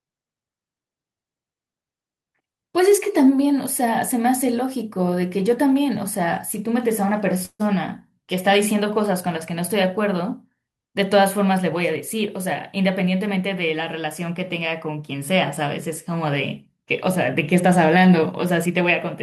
Pues es que también, o sea, se me hace lógico de que yo también, o sea, si tú metes a una persona que está diciendo cosas con las que no estoy de acuerdo, de todas formas le voy a decir, o sea, independientemente de la relación que tenga con quien sea, ¿sabes? Es como de, que, o sea, ¿de qué estás hablando? O sea, sí te voy a